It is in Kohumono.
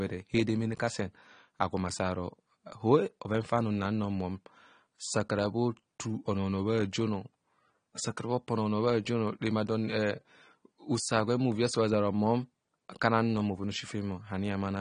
hedemene kasen, agwo ma sa aro bhoven fa kanra nnong mom, sa kara bhotu onọ ọ-ọhọ- ọnọọ bha jono, sska bhopa onoo oho- ono bha jon ọ. Usa gwem asa bhaʒen bharo mom nkana nnang bhoven aosi femo ani hamanang.